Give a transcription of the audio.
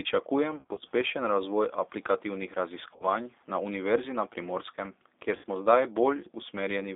Pričakujem pospešen razvoj aplikativnih raziskovanj na Univerzi na Primorskem, kjer smo zdaj bolj usmerjeni